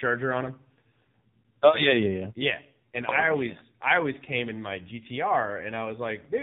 supercharger on them. Oh and, yeah, yeah, yeah. Yeah. And oh, I always man. I always came in my GTR and I was like,